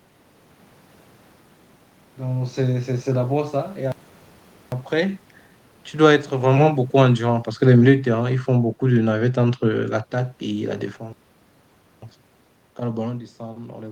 Donc, c'est c'est- c'est d'abord ça. Et après, tu dois être vraiment beaucoup endurant parce que les milieux de terrain, ils font beaucoup de navettes entre l'attaque et la défense. Quand le ballon descend, on les voit